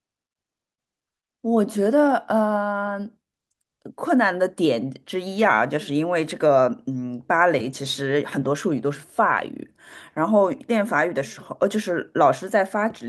我觉得，呃，困难的点之一啊，就是因为这个，嗯，芭蕾其实很多术语都是法语，然后练法语的时候，呃，就是老师在发指